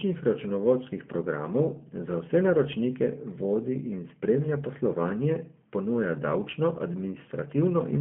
računovodskih programov, za vse naročnike vodi in spremlja poslovanje, ponuja davčno, administrativno